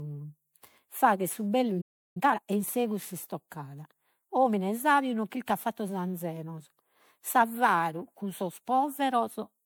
fagher su bellu in cara, e insegus s'istoccada, omine sabiu non chircat fattos anzenos. S'avaru cun sos poveros